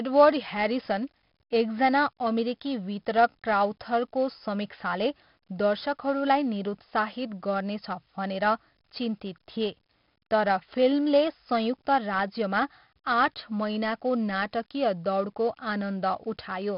Edward Harrison, एकजना अमेरिकी वितरक क्राउथरको समीक्षाले दर्शकहरूलाई निरुत्साहित गर्नेछ भनेर चिन्तित थिए, तर फिल्मले संयुक्त राज्यमा आठ महिनाको नाटकीय दौडको आनन्द उठायो।